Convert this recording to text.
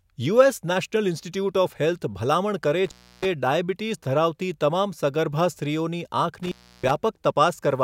US National Institute of Health ભલામણ કરે diabetes ધરાવતી તમામ સગર્ભા સ્ત્રીઓની આંખની વ્યાપક તપાસ